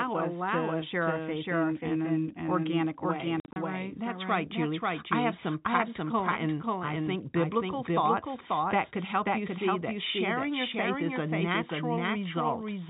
allow us to share our faith in, in an organic way. Is that right? That's right, Julie. I have some practical and I think biblical thoughts that could help you see that sharing your faith is a natural result